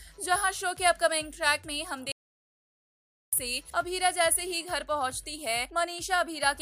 जहां शो के upcoming track में हम से अभीरा जैसे ही घर पहुंचती है मनीषा अभीरा